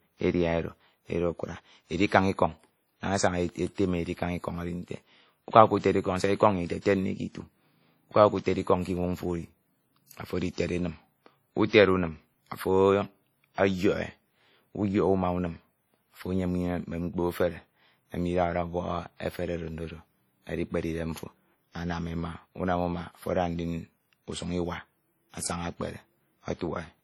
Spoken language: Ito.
edia edo edo Akira. Edkan ikọñ naña esaña etem esikan ikọñ edi note uka ukated ikọñ siak ikọñ nnyin tired ikọñ mi ke etu afo edited unim uted unim afo ọyọk e uyọk uma unim afo enyem mkpo efere emi udade ubọk efere Oro ndo de edikpere idem mfo Anam e ama unam e uma afo ada ndin usuñ iwa asaña ekpere e